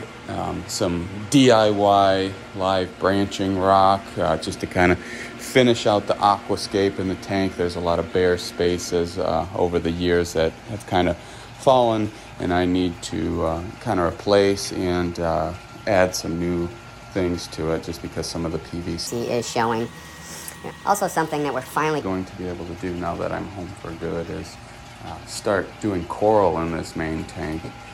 um, some DIY live branching rock uh, just to kind of finish out the aquascape in the tank. There's a lot of bare spaces uh, over the years that have kind of fallen, and I need to uh, kind of replace and uh, add some new things to it just because some of the PVC is showing. Yeah. Also, something that we're finally going to be able to do now that I'm home for good is uh, start doing coral in this main tank.